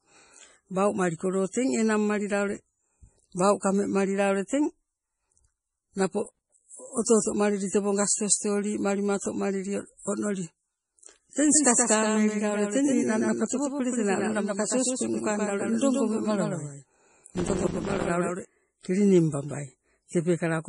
Wau malikolo teng enang malila ule wau kamemalila ule teng napo oto oto malili tewonga sto- stoli malima oto malilio onoli teng sikasikamelila ule eng ninangh napo tewo pelete naa maka sospeng naa ukawanda ule memalawai wemalala ule kilining babai.